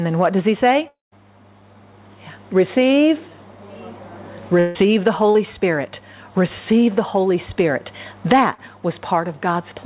then what does he say? Receive. Receive the Holy Spirit. Receive the Holy Spirit. That was part of God's